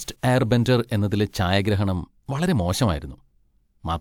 Airbender എന്നതിലെ ഛായാഗ്രഹണം വളരെ മോശമായിരുന്നു ,